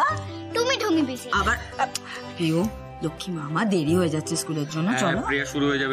তুমি ঢঙ্গি পিসি আবার পিউ লক্ষ্মী মামা দেরি হয়ে যাচ্ছে স্কুলের জন্য হ্যাঁ, চলো প্রিয়া শুরু হয়ে যাবে